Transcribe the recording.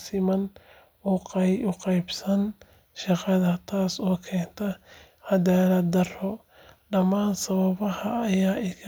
siman u qaybsan shaqada, taasoo keenta cadaalad darro. Dhammaan sababahan ayaa iga